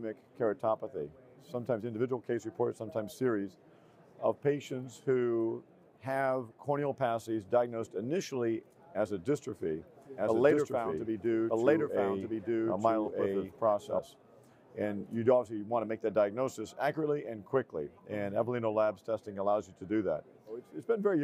keratopathy. Sometimes individual case reports, sometimes series of patients who have corneal opacities diagnosed initially as a dystrophy, but later found to be due to a, a myeloproliferative process. And you obviously want to make that diagnosis accurately and quickly. And Avellino Labs testing allows you to do that. It's been very